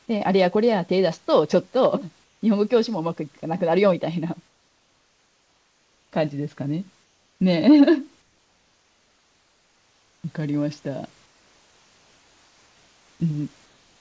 で、あれやこれや手出すと、ちょっと、日本語教師もうまくいかなくなるよ、みたいな 感じですかね。ねえ。わかりました。うん。